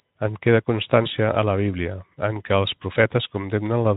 En queda constància a la Bíblia, en què els profetes condemnen